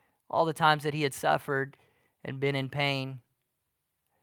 all the times that he had suffered and been in pain.